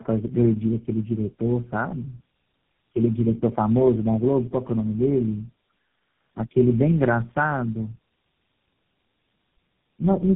agrediu aquele diretor, sabe? Aquele diretor famoso da Globo, qual que é o nome dele? Aquele bem engraçado. Não, um